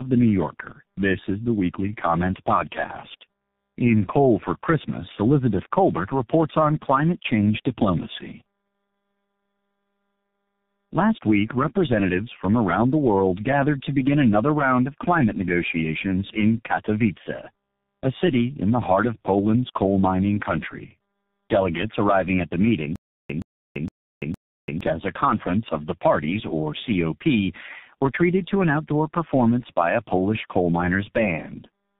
of The New Yorker, this is the weekly comment podcast. In Coal for Christmas, Elizabeth Kolbert reports on climate change diplomacy. Last week, representatives from around the world gathered to begin another round of climate negotiations in Katowice, a city in the heart of Poland's coal mining country. Delegates arriving at the meeting, as a Conference of the Parties, or COP, were treated to an outdoor performance by a Polish coal miners' band.